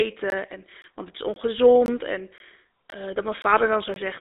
eten. En, want het is ongezond en eh, dat mijn vader dan zo zegt: